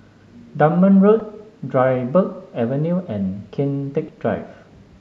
Dunman Road Dryburgh Avenue and Kian Teck Drive